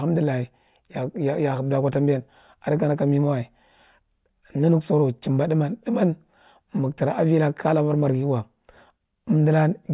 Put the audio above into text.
a aka tambi, adi kana kamemawa neneghi soru jumba thuthrm, thublmm ma ga ra ako avira kaga labar, marghi ko umdukla